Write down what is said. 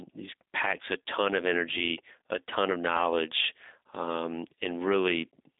these packs a ton of energy, a ton of knowledge, um, and really